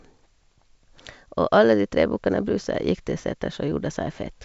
Og alle de tre bukkene Bruse gikk til seters og gjorde seg fet.